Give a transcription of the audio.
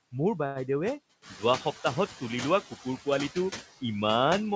মোৰ বাইদেউৱে যোৱা সপ্তাহত তুলি লোৱা কুকুৰ পোৱালিটো ইমান মৰমলগা